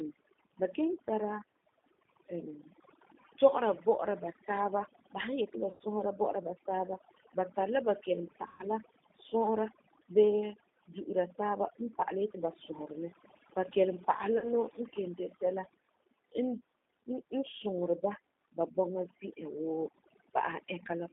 tara tɔgera bɔ'ɔra ba taaba ba tari la ba san yeti ba sɔsera bɔ'ɔra taaba ba tari la ba kelempagesi la sɔɔra bii taaba n pa'alɛ yeti ba sɔseri mɛ. Ba kelempagesi la n suŋeri ba ba bɔŋa zi'an woo pa'asɛ ɛka la